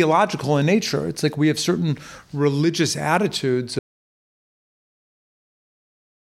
theological in nature it's like we have certain religious attitudes